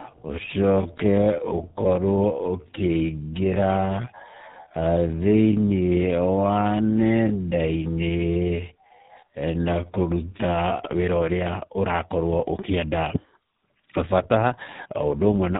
ũcoke ũkorwo ũkĩingĩra nenda-inĩ na kũruta wĩra ũrĩa ũrakorwo ũkĩenda. Bata o ũndũ ũmwe na